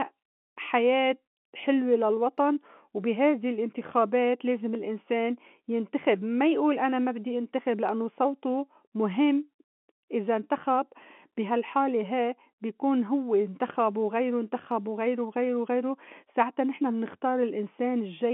حياة حلوة للوطن. وبي هذه الانتخابات لازم الإنسان ينتخب ما يقول أنا ما بدّي انتخب لأنوا صوته مُهم إذا انتخب، بي هالحالة ها بكون هوّ انتخب وغيروا انتخب وغيروا وغيروا وغيروا ساعتا نحن منختار الإنسان الجيّد